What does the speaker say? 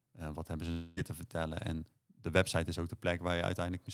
wat hebben ze meer te vertellen? En de website is ook de plek waar je uiteindelijk